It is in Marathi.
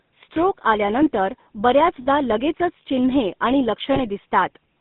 स्ट्रोक आल्यानंतर बऱ्याचदा लगेचच चिन्हे आणि लक्षणे दिसतात.